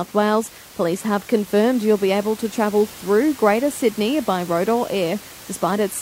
Wales, police have confirmed you'll be able to travel through Greater Sydney by road or air, despite it